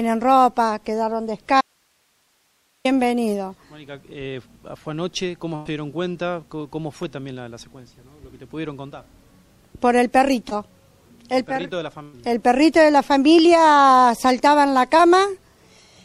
tienen ropa, quedaron descalzo, bienvenido. Mónica, eh, fue anoche, ¿cómo se dieron cuenta? ¿Cómo fue también la, secuencia? Lo que te pudieron contar. Por el perrito. El perrito de la familia. El perrito de la familia saltaba en la cama